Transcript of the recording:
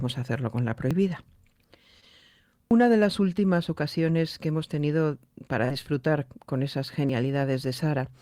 hacerlo con La Prohibida. Una de las últimas ocasiones que hemos tenido para disfrutar con esas genialidades de Sara